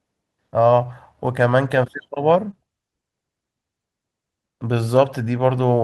اه وكمان كان في خبر بالظبط دي برضو